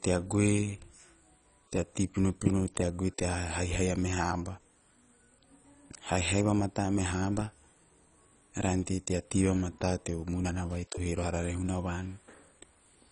tea goe tea tei pinopino te a haihai a meha aba, haihai vamata a meha oba are ante tea tei vamata teo munana vai to he roho arara e hunavan.